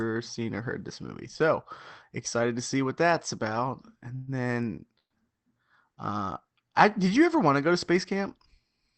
seen or heard this movie, so excited to see what that's about. And then, uh, I did you ever want to go to space camp?